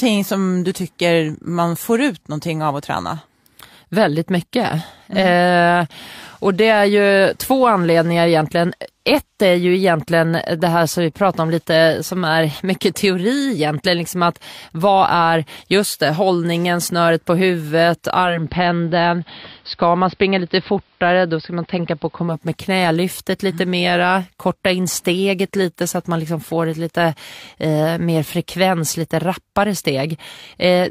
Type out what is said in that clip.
någonting som du tycker man får ut någonting av att träna? Väldigt mycket. Mm. Eh, och det är ju två anledningar egentligen ett är ju egentligen det här som vi pratar om lite som är mycket teori egentligen. Liksom att vad är, just det, hållningen, snöret på huvudet, armpendeln. Ska man springa lite fortare då ska man tänka på att komma upp med knälyftet lite mm. mera. Korta in steget lite så att man liksom får ett lite eh, mer frekvens, lite rappare steg. Eh,